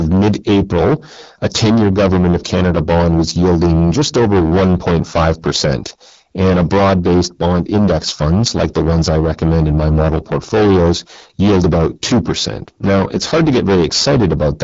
of mid April, a 10 year Government of Canada bond was yielding just over 1.5% and a broad based bond index funds, like the ones I recommend in my model portfolios, yield about 2%. Now, it's hard to get very excited about